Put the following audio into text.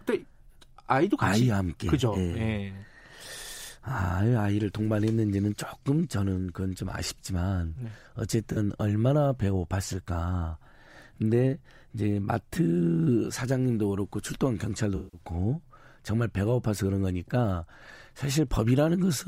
아이도 같이 아이와 함께 그죠. 예. 예. 아, 아이를 동반했는지는 조금 저는 그건 좀 아쉽지만 네. 어쨌든 얼마나 배고팠을까. 근데 이제 마트 사장님도 그렇고 출동한 경찰도 그렇고 정말 배가 고파서 그런 거니까 사실 법이라는